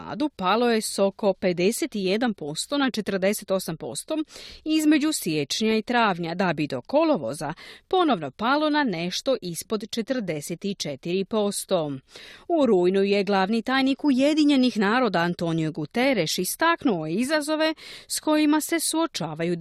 vladu palo je s oko 51% na 48% između siječnja i travnja, da bi do kolovoza ponovno palo na nešto ispod 44%. U rujnu je glavni tajnik Ujedinjenih naroda Antonio Guterres istaknuo izazove s kojima se suočavaju